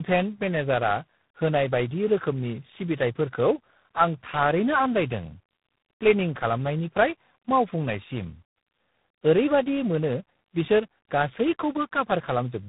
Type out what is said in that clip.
Event मेनेजारआ होनाय बायदि रोखोमनि सिबिथाइफोरखौ आं थारैनो आन्दायदों-प्लेनिं खालामनायनिफ्राय मावफुंनायसिम, ओरैबादि मोनो बिसोर गासैखौबो काभार खालामजोबदों!